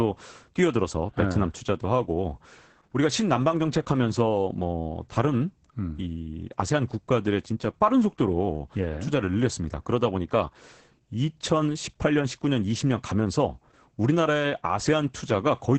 뛰어들어서 베트남 예. 투자도 하고 우리가 신남방 정책 하면서 뭐 다른 음. 이 아세안 국가들의 진짜 빠른 속도로 예. 투자를 늘렸습니다. 그러다 보니까 2018년, 19년, 20년 가면서 우리나라의 아세안 투자가 거의